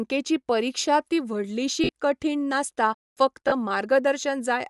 बँकेची परिक्षा ती व्हडलीशी कठीण नासता फकत मार्गदर्शन जाय